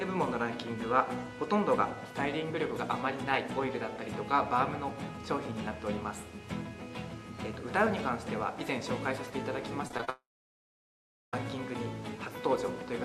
グ部門のランキングはほとんどがスタイリング力があまりないオイルだったりとかバームの商品になっております、えーと、歌うに関しては以前紹介させていただきましたが、ランキングに初登場という